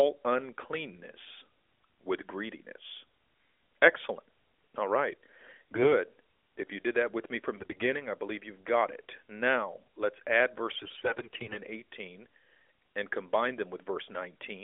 uncleanness with greediness. Excellent. All right. Good. If you did that with me from the beginning, I believe you've got it. Now, let's add verses 17 and 18 and combine them with verse 19,